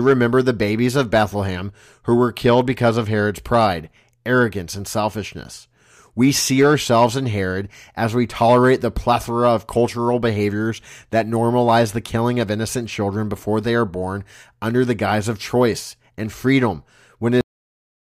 remember the babies of Bethlehem who were killed because of Herod's pride, arrogance, and selfishness. We see ourselves in Herod as we tolerate the plethora of cultural behaviors that normalize the killing of innocent children before they are born under the guise of choice and freedom, when it choice